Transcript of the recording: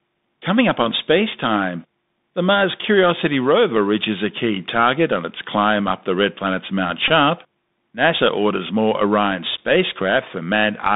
Coming up on Spacetime, the Mars Curiosity rover reaches a key target on its climb up the red planet's Mount Sharp. NASA orders more Orion spacecraft for manned